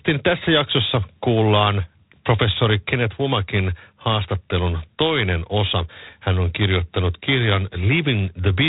tässä jaksossa kuullaan professori Kenneth Womakin haastattelun toinen osa. Hän on kirjoittanut kirjan Living the